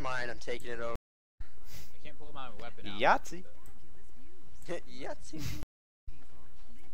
mine. I'm taking it over. I can't pull my weapon out. Yahtzee. Yahtzee.